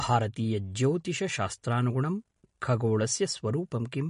भारतीयज्यौतिषशास्त्रानुगुणं खगोळस्य स्वरूपं किम्